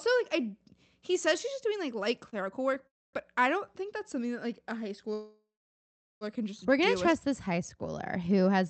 like, I he says she's just doing like light clerical work, but I don't think that's something that like a high schooler can just. We're gonna trust with. this high schooler who has